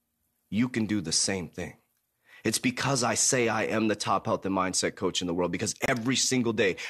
you can do the same thing. It's because I say I am the top health and mindset coach in the world because every single day